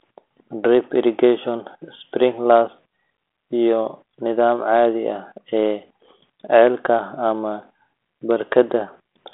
drip irrigation, sprinklers, iyo nidaamka caadiga ah ee ceelka ama barkadda